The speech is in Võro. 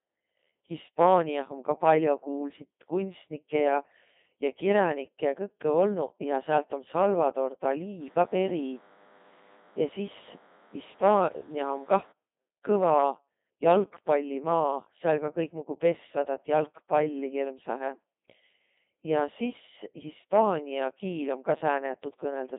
Hispaaniah om ka pall'o kuulsit kunstnikkõ ja kiränikkõ ja kõkkõ olnuq ja, ja säält om Salvador Dali ka peri. Ja sis Hispaania om kah kõva jalgpallimaa, sääl ka kõik muguq pesväq taad jalgpalli hirmsahe. Ja sis hispaania kiil om ka sääne, et tuud kõnõldas